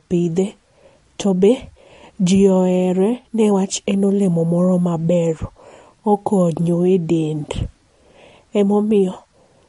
pidhe. To be ji ohere e wach en olemo moro ma ber okonyo e dend ema omiyo